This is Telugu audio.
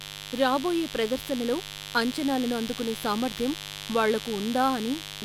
రాబోయే ప్రదర్శనలో అంచనాలను అందుకునే సామర్థ్యం వాళ్లకు ఉందా అని